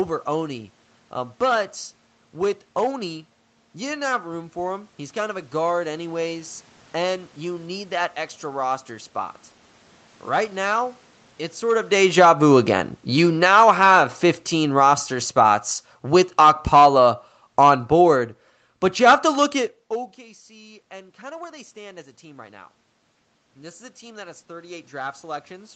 over Oni. Uh, but with Oni, you didn't have room for him. He's kind of a guard, anyways, and you need that extra roster spot. Right now, it's sort of deja vu again. You now have 15 roster spots with Akpala on board. But you have to look at OKC and kind of where they stand as a team right now. This is a team that has 38 draft selections right